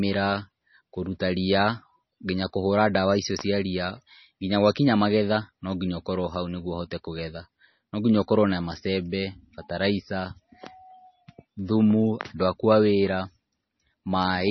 kũrĩmĩra , kũruta ria nginya kũhũra ndawa icio cia ria ,nginya gwa kinya magetha no nginya ũkorwo hau nĩgetha ũhote kũgetha ,no nginya ũkorwo na macembe, bataraica, thumu, andũ aku a wĩra, maaĩ